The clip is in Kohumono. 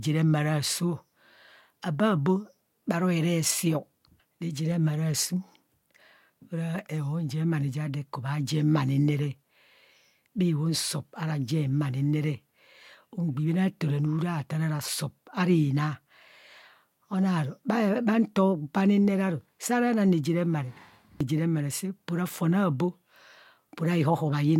remare aso ọ. Aba bo bha rong erasi. Reje remare asum ora ehuhun jem je ku bha jem ma ni re re, bhi huhun sub ara jem ma ni re re, ugba ibhen aato ranu rataa ara sub ara inaa. Onaru bhanto nira ru, saa ra nang reje remare, reje remara saa, opora fon abo opo ra bhihọhọ bha yina